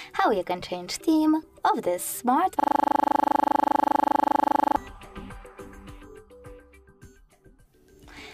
how you can change theme of this smartphone.